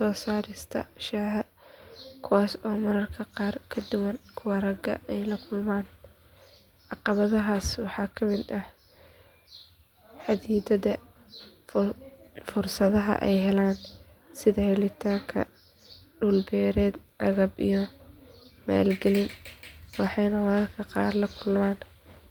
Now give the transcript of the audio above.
soo saarista shaaha kuwaas oo mararka qaar ka duwan kuwa ragga ay la kulmaan caqabadahaas waxaa ka mid ah xadidaadda fursadaha ay helaan sida helitaanka dhul beereed agab iyo maalgelin waxayna mararka qaar la kulmaan